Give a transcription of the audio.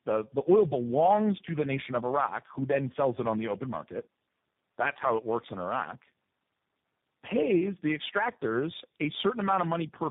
the, the oil belongs to the nation of Iraq, who then sells it on the open market. That's how it works in Iraq. Pays the extractors a certain amount of money per